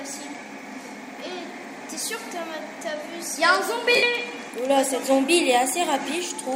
facile. Et t'es sûr que t'as vu Il y a un zombie Oula, cette zombie il est assez rapide je trouve.